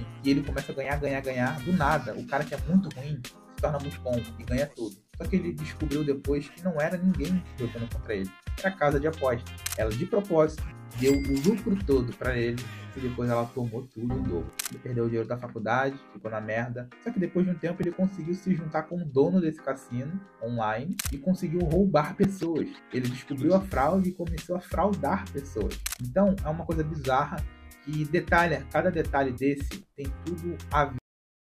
E ele começa a ganhar, ganhar, ganhar. Do nada, o cara que é muito ruim se torna muito bom e ganha tudo. Só que ele descobriu depois que não era ninguém jogando contra ele. Era a casa de aposta. Ela, de propósito, deu o lucro todo para ele e depois ela tomou tudo em dobro. Ele perdeu o dinheiro da faculdade, ficou na merda. Só que depois de um tempo ele conseguiu se juntar com o dono desse cassino online e conseguiu roubar pessoas. Ele descobriu a fraude e começou a fraudar pessoas. Então é uma coisa bizarra e detalhe cada detalhe desse tem tudo a ver